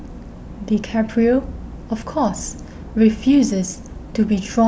DiCaprio of course refuses to be drawn